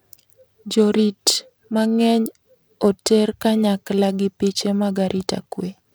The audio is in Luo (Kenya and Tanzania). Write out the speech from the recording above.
Jorit mang'eny oter kanyakla gi piche mag arita kwe.